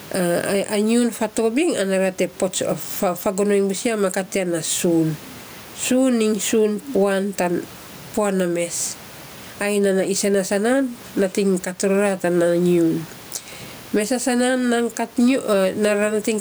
nyiun fatobing ana ra te pots fagonoiny bus ya ma kat ya na suun. Suun iny suun puan tana puan na mes ai nana isen na sanaan nating kat ror tana nyiun. Mesa sanaan nan kat nyiun